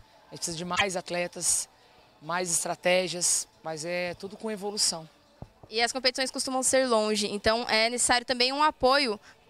A gente precisa de mais atletas, mais estratégias, mas é tudo com evolução. E as competições costumam ser longe, então é necessário também um apoio